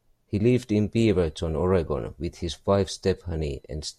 He lived in Beaverton, Oregon with his wife Stephanie and